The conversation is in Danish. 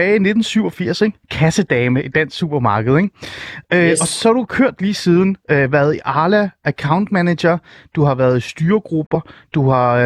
i 1987, ikke? Kassedame i dansk supermarked, ikke? Øh, Og så har du kørt lige siden, øh, været i Arla, account manager, du har været i styregrupper, du har